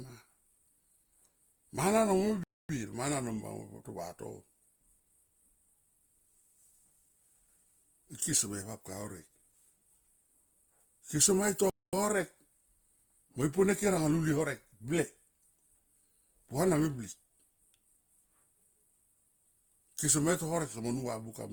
mana, mana no me bir mana no manga buop to vatono, ike seme vapka horek se sama i to horek mo i po neker alu lie horek ble puana me blikn kese me to horek somo nu va buka